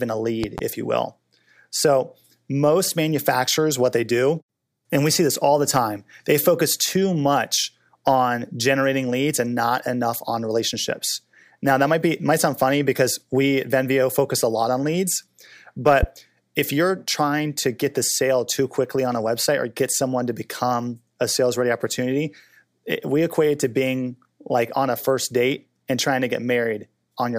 a lead, if you will. So, most manufacturers, what they do, and we see this all the time, they focus too much on generating leads and not enough on relationships. Now, that might be might sound funny because we Venveo focus a lot on leads, but if you're trying to get the sale too quickly on a website or get someone to become a sales ready opportunity, it, we equate it to being like on a first date and trying to get married on your